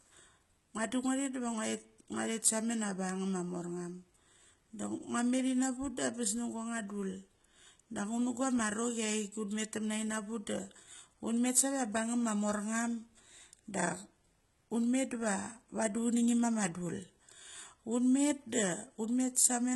vadi nguathet diva ngua it, ngua thet sa meno bungngum ma mor ngum. Da ngu, ngua methinavuk da bes nguangng a dul. Da ngu nu gu ama rochi aik un met tam na inavuk da, un met save ia ambungngum ma morngum dak un met diva vadi uni ngim ama dul. Un met da un met sa meno